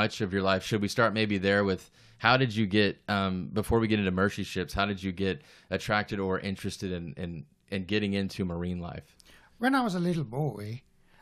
much of your life should we start maybe there with how did you get um, before we get into mercy ships how did you get attracted or interested in in, in getting into marine life when i was a little boy